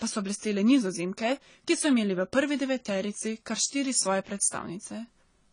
pa so blestele Nizozemke, ki so imele v prvi deveterici kar štiri svoje predstavnice.